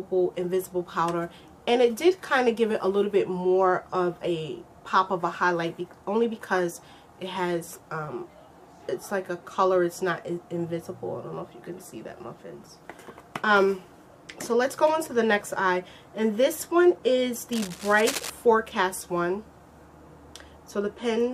Opal Invisible Powder. And it did kind of give it a little bit more of a pop of a highlight be only because it has, um, it's like a color. It's not invisible. I don't know if you can see that, Muffins. Um, so let's go on to the next eye. And this one is the Bright Forecast one. So the pins